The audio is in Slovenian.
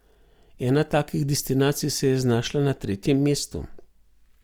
Ena takih destinacij se je znašla na tretjem mestu.